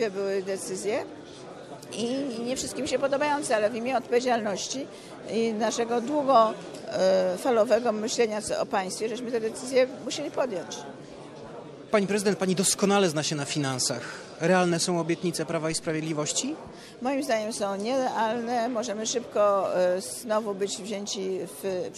były decyzje. I nie wszystkim się podobające, ale w imię odpowiedzialności i naszego długofalowego myślenia o państwie, żeśmy te decyzje musieli podjąć. Pani prezydent, pani doskonale zna się na finansach. Realne są obietnice Prawa i Sprawiedliwości? Moim zdaniem są nierealne. Możemy szybko e, znowu być wzięci w,